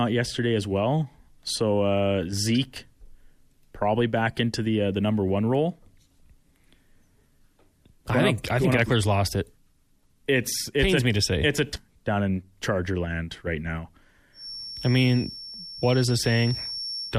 not yesterday as well. So uh, Zeke probably back into the uh, the number one role. I think up, I think up, Ekeler's lost it. It's it pains a, me to say it's a tough down in Charger land right now. I mean, what is the saying?